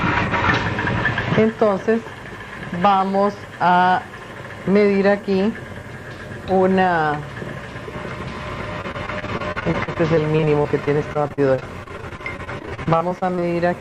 Entonces vamos a medir aquí una... Es que este es el mínimo que tiene esta batidora. Vamos a medir